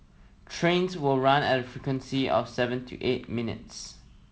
trains will run at a frequency of seven to eight minutes